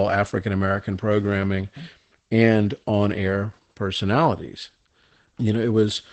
African American programming and on air personalities. You know, it was